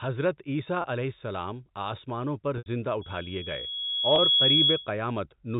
حضرت عیسٰی علیہ السلام آسمانوں پر زندہ اٹھا لئے گئے اور قریبِ قیامت